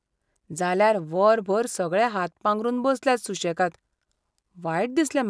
जाल्यार वरभर सगळे हात पांगरून बसल्यात सु्शेगाद. वायट दिसलें